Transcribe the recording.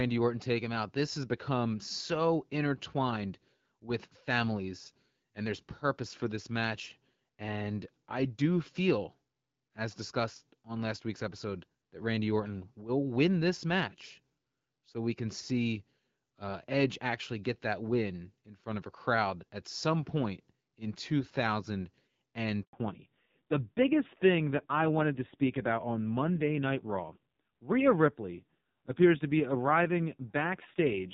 Randy Orton take him out, this has become so intertwined with families, and there's purpose for this match. And I do feel, as discussed on last week's episode, that Randy Orton will win this match. So we can see uh, Edge actually get that win in front of a crowd at some point in 2020. The biggest thing that I wanted to speak about on Monday Night Raw Rhea Ripley appears to be arriving backstage